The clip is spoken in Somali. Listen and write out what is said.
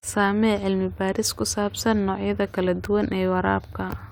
Samee cilmi baaris ku saabsan noocyada kala duwan ee waraabka.